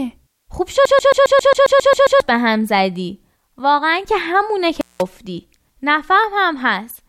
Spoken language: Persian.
خوب شد به هم زدی واقعا که همونه که گفتی نفهم هم هست